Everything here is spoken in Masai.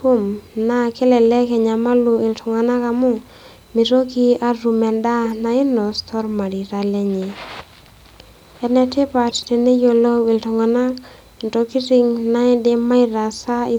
iswam naa kelelek enyamalu iltung'ana amu, meitoki atum endaa nainos toolmareita lenye. Ene tipat teneyiolou iltung'ana intokitin naidim aitasaa